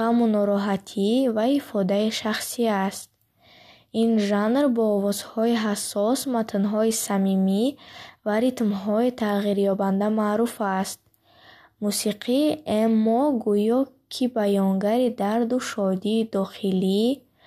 ғаму нороҳатӣ ва ифодаи шахсӣ аст. Ин жанр бо овозҳои ҳассос, матнҳои самимӣ ва ритмҳои тағйирёбанда маъруф аст. Мусиқии эмо гӯё ки баёнгари дарду шодии дохилӣ